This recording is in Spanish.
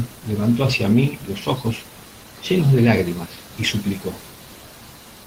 levantó hacia mí los ojos llenos de lágrimas, y suplicó: